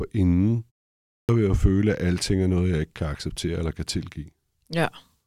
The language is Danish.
inden, så vil jeg føle, at alting er noget, jeg ikke kan acceptere eller kan tilgive. Ja.